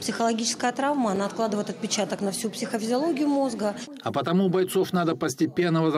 психологическая травма, она откладывает отпечаток на всю психофизиологию мозга. А потому бойцов надо постепенно